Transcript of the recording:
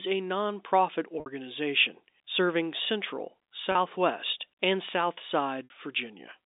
a nonprofit organization serving Central, Southwest, and Southside Virginia.